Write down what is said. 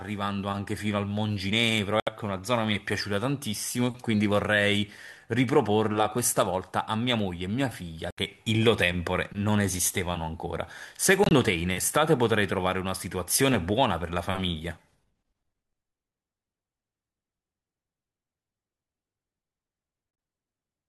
arrivando anche fino al Monginevro, ecco, una zona che mi è piaciuta tantissimo e quindi vorrei riproporla questa volta a mia moglie e mia figlia che illo tempore non esistevano ancora. Secondo te in estate potrei trovare una situazione buona per la famiglia?